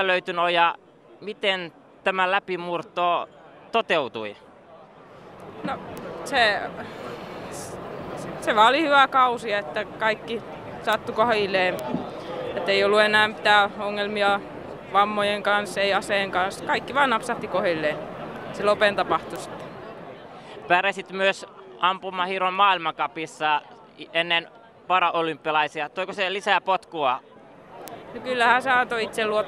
Löytynoja, miten tämä läpimurto toteutui? No, se, se vaan oli hyvä kausi, että kaikki sattui kohdilleen. Että ei ollut enää mitään ongelmia vammojen kanssa, ei aseen kanssa. Kaikki vaan napsahti kohilleen. Se lopen tapahtui sitten. Pärjäsit myös ampumahiron maailmankapissa ennen paraolympialaisia. Toiko se lisää potkua? No kyllähän se antoi itse